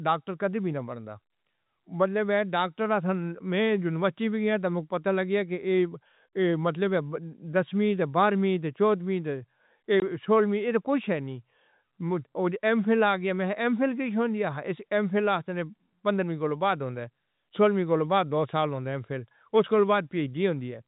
ڈاکٹر کبھی وی نہ بندا، مطلب ڈاکٹر ہن۔ میں جو مسجد گیا سی، مُجھے پتہ لگ گیا کہ ایہ مطلب دسویں، بارہویں تے چودہویں تے سولہویں کچھ نہیں، مُجھے ایم فل آ گیا۔ میں ایم فل دی ہو گئی اے۔ ایس ایم فل یا پندرویں دے بعد ہوندا سولہویں دے بعد دو سال ہوندا ایم فل، اُس دے بعد پی ایچ ڈی ہوندی اے۔